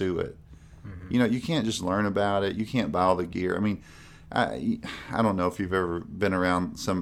it. Mm-hmm. You know, you can't just learn about it. You can't buy all the gear. I mean, I, I don't know if you've ever been around some